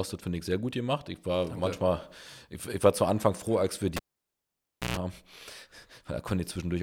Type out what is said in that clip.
hast das, finde ich, sehr gut gemacht. Ich war Danke. manchmal, ich, ich, war zu Anfang froh, als wir die haben da konnte ich zwischendurch